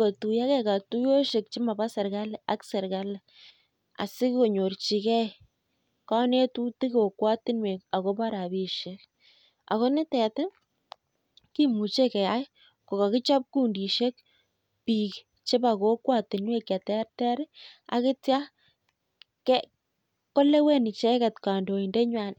kotuiyogei katuiyoshek chemobo serkali ak chebo serakali asikonyorchigei konetutik kokwatinwek akobo rapishek. Ako nitet kimuchei keyai kokakichop kundishek biik chebo kokwatinwek che terter asineitio kolewen icheket kandoindeng'wai